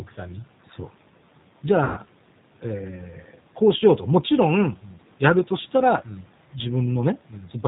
奥さんにそうじゃあえー、こうしようともちろんやるとしたら、自分のね、バ